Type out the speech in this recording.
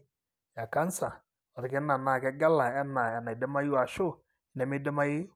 ecanser olkina na kegela ena enaidimayu ashu enemeidimayu,